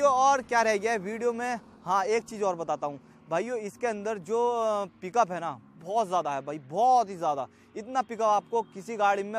और क्या रह गया है वीडियो में हाँ एक चीज़ और बताता हूँ भाइयों इसके अंदर जो पिकअप है ना बहुत ज़्यादा है भाई बहुत ही ज़्यादा इतना पिकअप आपको किसी गाड़ी में